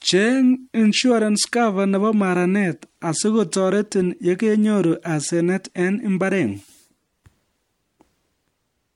Cheng' insurance cover nebo maranet asikotorerin yekenyoru asenet eng imbaretng'ung